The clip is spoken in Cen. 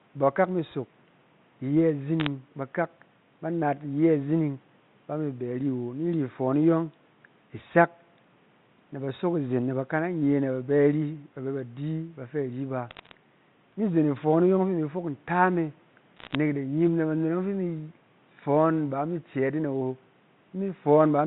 bakak mi sok iyɛ zining, bakak nat iyɛ zining, ba mi bɛ ri wo, iri fɔn iyɔng, i sak na ba sok izen na ba kana nye, na ba bɛ ari, na ba bɛ ba di ifɛ ari bá. Ni zen ifɔn iyɔng, fi imi fok nta me, nɛk da inyim na banet ɔng fi i mi- fɔn ba mi cɛɛt yin awo, imi fɔn ba i